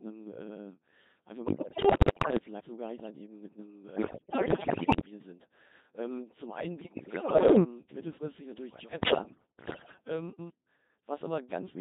einem, äh, einfach mit einem Laptop oder halt vielleicht sogar dann eben mit einem, äh, mit einem iPad, wenn sie mobil sind. Ähm, zum einen bieten wir mittelfristig natürlich auch Apps an. Was aber ganz